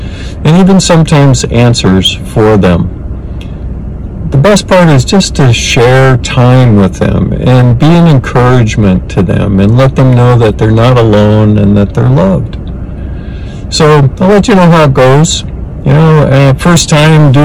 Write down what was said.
and even sometimes answers for them. The best part is just to share time with them and be an encouragement to them and let them know that they're not alone and that they're loved. So I'll let you know how it goes. You know, uh, first time